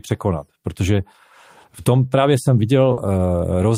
překonat. Protože v tom právě jsem viděl eh,